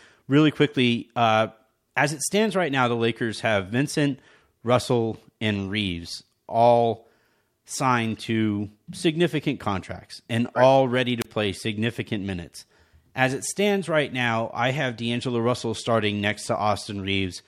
really quickly, uh, as it stands right now, the Lakers have Vincent, Russell, and Reaves all signed to significant contracts and right. all ready to play significant minutes. As it stands right now, I have D'Angelo Russell starting next to Austin Reaves